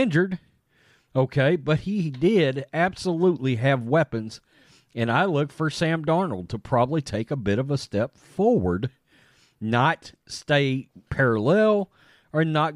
injured Okay, but he did absolutely have weapons, and I look for Sam Darnold to probably take a bit of a step forward, not stay parallel or not